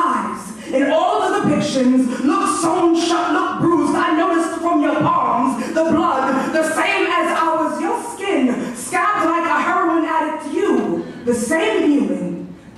eyes, in all the depictions, look sewn shut, look bruised, I noticed from your arm The same human,